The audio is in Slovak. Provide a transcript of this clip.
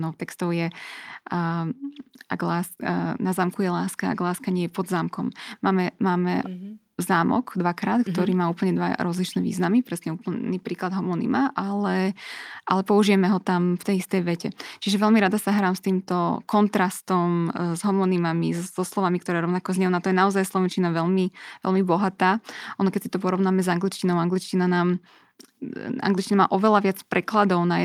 textov je uh, eh, ak lás, uh, eh, na zámku je láska, ak láska nie je pod zámkom. Máme, máme mm-hmm. zámok dvakrát, mm-hmm. ktorý mhm. má úplne dva rozličné významy, presne úplný príklad homonima, ale, ale použijeme ho tam v tej istej vete. Čiže veľmi rada sa hrám s týmto kontrastom, uh, s homonymami, so slovami, ktoré rovnako znejú. Na to je naozaj slovenčina veľmi, veľmi bohatá. Ono, keď si to porovnáme s angličtinou, angličtina nám angličtina má oveľa viac prekladov na